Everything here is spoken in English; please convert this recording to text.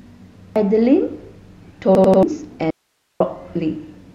Adelia Torrence and Robley